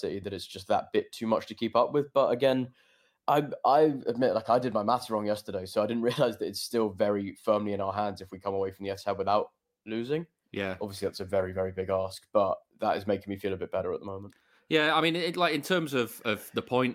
City, that it's just that bit too much to keep up with. But again, I I admit, like I did my maths wrong yesterday, so I didn't realize that it's still very firmly in our hands if we come away from the Etihad without losing. Yeah, obviously that's a very very big ask, but that is making me feel a bit better at the moment. Yeah, I mean, it, like in terms of, of the point